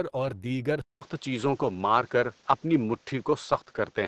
اور دیگر سخت چیزوں کو مار کر اپنی مٹھی کو سخت کرتے